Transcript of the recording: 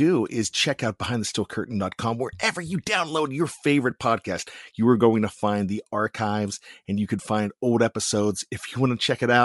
do is check out behindthesteelcurtain.com wherever you download your favorite podcast. You are going to find the archives and you can find old episodes. If you want to check it out,